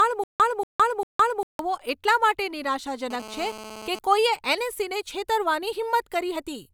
જોવો એટલા માટે નિરાશાજનક છે કે કોઈએ એન.એસ.ઈ.ને છેતરવાની હિંમત કરી હતી.